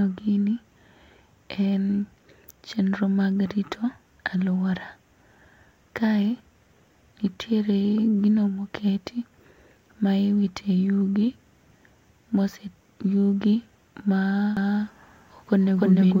gini en chenro mag rito aluora. Kae nitiere gino moketi maiwite yugi maokonego bedni